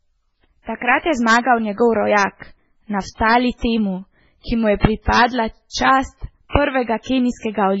Takrat je zmagal njegov rojak Naftali Temu, ki mu je pripadla čast prvega kenijskega